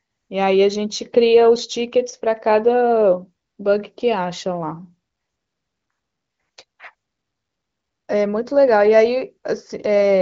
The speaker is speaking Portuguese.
E aí a gente cria os tickets para cada bug que acha lá. É muito legal. E aí, assim, é,